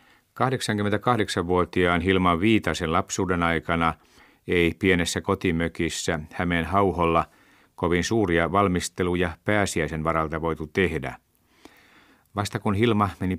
88-vuotiaan Hilma Viitasen lapsuuden aikana ei pienessä kotimökissä Hämeen hauholla kovin suuria valmisteluja pääsiäisen varalta voitu tehdä. Vasta kun Hilma meni